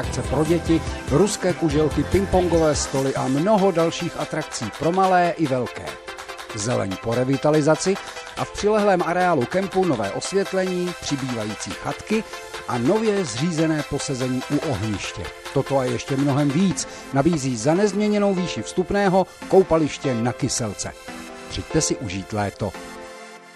pro děti, ruské kuželky, pingpongové stoly a mnoho dalších atrakcí pro malé i velké. Zeleň po revitalizaci a v přilehlém areálu kempu nové osvětlení, přibývající chatky a nově zřízené posezení u ohniště. Toto a ještě mnohem víc nabízí za nezměněnou výši vstupného koupaliště na Kyselce. Přijďte si užít léto